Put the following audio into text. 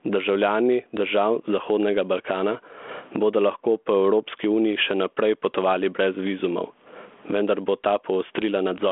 Državljani držav Zahodnega Balkana bodo lahko po Evropski uniji še naprej potovali brez vizumov, vendar bo ta poostrila nadzor.